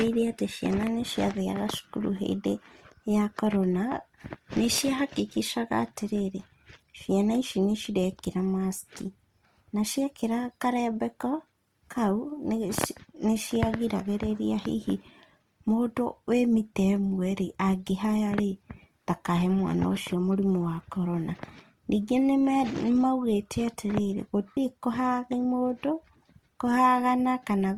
atĩ ciana nĩ ciathiaga cukuru hĩndĩ ya korona, nĩ cia hakikisha-ga atĩrĩrĩ, ciana ici nĩciraĩkĩra mask. Na ciekĩra karembeko kau, nĩ cia giragĩrĩria hihi mũndũ wĩ mita ĩmwe-rĩ, angĩhaya-rĩ, ndakahe mwana ũcio mũrimũ wa korona. Ningĩ nĩ maugĩte atĩ rĩrĩ, gũtirĩ kũ hug mũndũ, kũhug -ana kana